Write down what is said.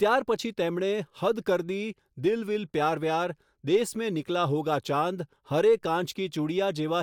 ત્યારપછી તેમણે હદ કર દી, દિલ વિલ પ્યાર વ્યાર, દેસ મેં નિકલા હોગા ચાંદ, હરે કાંચ કી ચૂડિયાં જેવા